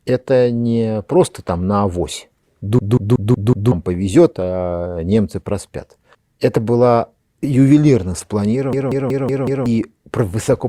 это не просто там на авось. Дуриком нам повезет, а немцы проспят. Это была ювелирно спланированная и